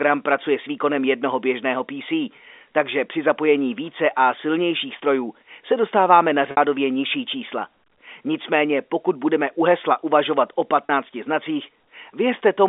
program pracuje s výkonem jednoho běžného PC, takže při zapojení více a silnějších strojů se dostáváme na řádově nižší čísla – Nicméně pokud budeme u hesla uvažovat o 15 znacích, věřte tomu,